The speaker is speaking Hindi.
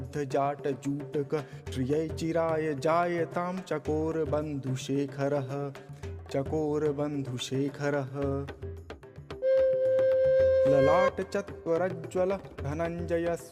जाट जूटक श्रिय चिराय जायताम चकोर चकोर बंधु शेखर ललाटचत्वरज्ज्वल धनञ्जयस्फुलिङ्गभा